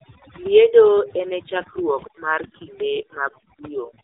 Liedo en e chakruok mar kinde mag kuyo.